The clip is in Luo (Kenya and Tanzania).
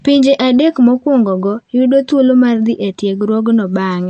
Pinje adek mokwongogo yudo thuolo mar dhi e tiegruokno bang'e.